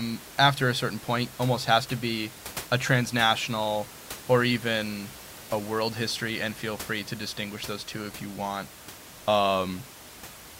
after a certain point almost has to be a transnational or even a world history and feel free to distinguish those two if you want. Um,